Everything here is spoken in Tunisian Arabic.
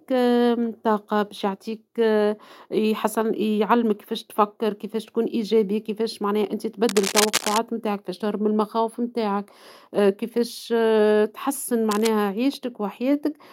طاقة ، باش يعطيك ، يعلمك كفاش تفكر ، كفاش تكون ايجابي ، كفاش معناها أنتي تبدل توقعات نتاعك ، باش تهرب من من المخاوف نتاعك ، كفاش تحسن معناها عيشتك وحياتك